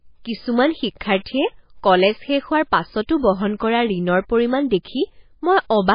কিছুমান শিক্ষাৰ্থীয়ে কলেজ শেষ হোৱাৰ পাছতো বহন কৰা ঋণৰ পৰিমাণ দেখি মই